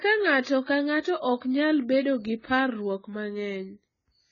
ng’ato ka ng’ato ok nyal bedo gi parruok mang’eny